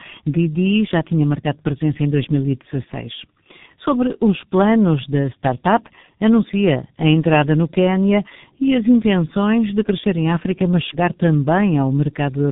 Didi já tinha marcado presença em 2016. Sobre os planos da startup, anuncia a entrada no Quênia e as intenções de crescer em África, mas chegar também ao mercado